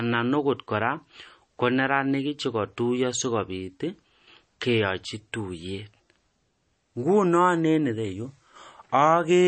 anan akot kora koneranik chekatuiyo sikobiit keachi tuiyet. ngunon enre yu ageere